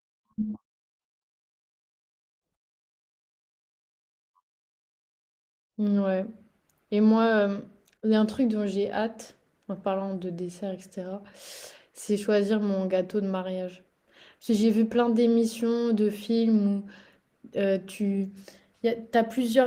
mmh, ouais. Et moi, hem, il y a un truc dont j'ai hâte, en parlant de dessert et cetera, c'est choisir mon gâteau de mariage. Parce que J'ai vu plein d'émissions, de films où euh, tu y a- t'as plusieurs